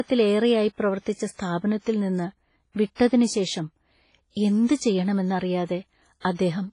വർഷത്തിലേറെയായി പ്രവർത്തിച്ച സ്ഥാപനത്തിൽ നിന്ന് വിട്ടതിനുശേഷം എന്ത് ചെയ്യണമെന്നറിയാതെ അദ്ദേഹം